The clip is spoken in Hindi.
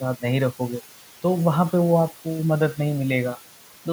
साथ नहीं रखोगे तो वहां पे वो आपको मदद नहीं मिलेगा तो